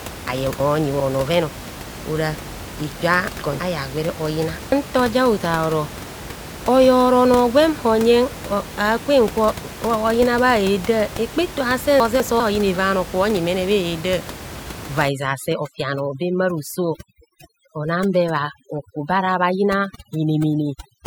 aye onor onyi bhoven ora ikorja aya gwere oyina ntoja otaro oro oyeono ono gwen ojen akwen kwa oyina ntoja otaro oro oyeoro ono gwen ojen akwen kwa oyina ntoja otaro oro oyeoro ono gwen ojen akwem kwa oyina bha heda hekpa eto asen soze oyina evana oko nyi mene bhaheda ova hizase ofi bhano bem bharoso ona be oku be ara bha yina inemene